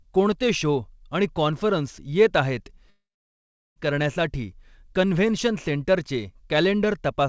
कोणते शो आणि कॉन्फरन्स येत आहेत करण्यासाठी कन्व्हेन्शन सेंटरचे कॅलेंडर तपासा.